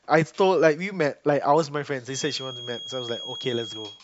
I told like we met like I was my friend she said she want to met so I was like okay let's go